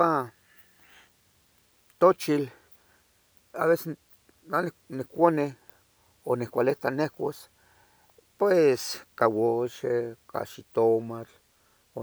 tochil, a veces anic, nicuani o nehcualita nehcuas. pues, ca ouxin, ca xitomamatl o